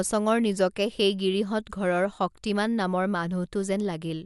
ফচঙৰ নিজকে সেই গিৰিহঁতঘৰৰ শক্তিমান নামৰ মানুহটো যেন লাগিল